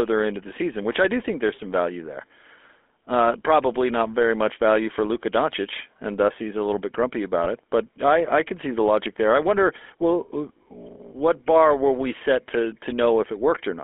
further into the season, which I do think there's some value there. Uh, probably not very much value for Luka Doncic, and thus he's a little bit grumpy about it. But I, I can see the logic there. I wonder, well, what bar were we set to to know if it worked or